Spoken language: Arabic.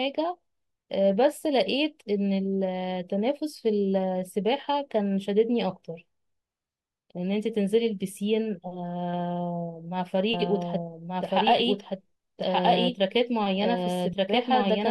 حاجه آه، بس لقيت ان التنافس في السباحه كان شددني اكتر ان انت تنزلي البسين آه، مع فريق وتحققي آه، تراكات معينة في السباحة ده